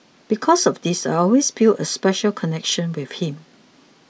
because of this I always feel a special connection with him